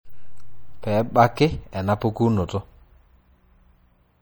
Pebaki ena pukunoto.